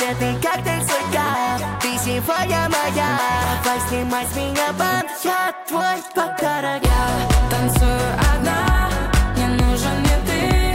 коктейль свой кап Ты сегодня моя Давай с меня бан Я твой подарок Я танцую одна не нужен не ты